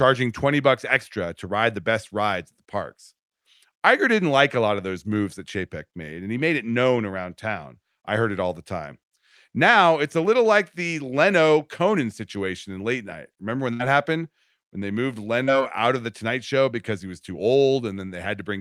charging 20 bucks extra to ride the best rides at the parks. Iger didn't like a lot of those moves that Chapek made, and he made it known around town. I heard it all the time. Now it's a little like the Leno Conan situation in late night. Remember when that happened? when they moved Leno out of the Tonight Show because he was too old, and then they had to bring